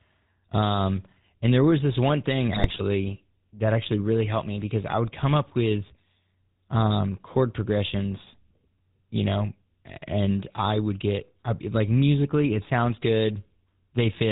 um, and there was this one thing actually that actually really helped me because i would come up with um, chord progressions you know and i would get I, like musically it sounds good they fit